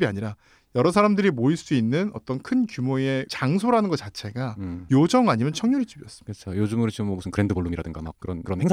아니라 여러 사람들이 모일 수 있는 어떤 큰 규모의 장소라는 것 자체가 음. 요정 아니면 청요리집이었습니다. 그렇죠. 요즘으로 치면 뭐 무슨 그랜드 볼룸이라든가 막 그런 그런 행사장?